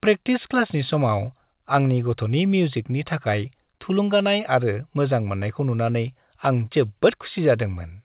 Practice क्लासनि समाव आंनि गथ'नि मिउजिकनि थाखाय थुलुंगानाय आरो मोजां मोन्नायखौ नुनानै आं जोबोद खुसि जादोंमोन।